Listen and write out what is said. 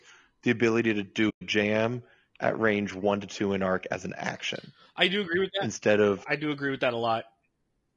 the ability to do jam at range one to two in arc as an action. I do agree with that. Instead of I do agree with that a lot.